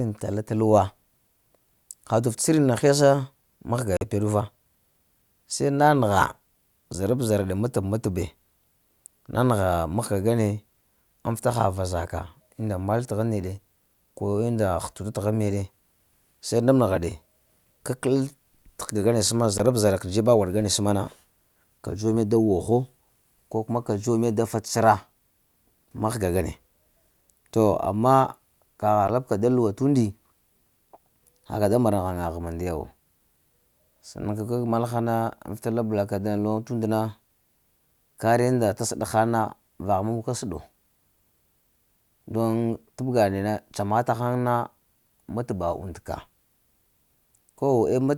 tala t'elwa, ha dof t’ sərin ya hesa mahga ya peɗi fa, se na nəgha, zarab-zaraɗe matəb-matəbe, nanəgha mahga ŋgane ŋ vita haha vaza ka unda mal tahaŋ neɗe, ko unda ghutu ta taghŋ meɗe, se nabnəgha ɗe, kakəl t'həga ŋgane səma zarab zara ke dzeba gwaɗ ŋgane səma na, ka dzu wa meɗ da woho, kokuwa kuma kadzuwa meɗ da fa t’ səra, mahga ŋgane. To amma kagha labka daŋ luwa t’ undi, ha ka da maraŋ ghaŋagh mandewo, senənka kag malha na,? N vita labla ka t’ luwa t’ und na, kari yunda t'səɗ ghan na vagha ma guka səɗo. Doŋ tabga neɗ na tsama ta ghaŋ na, matba und ka, kow eh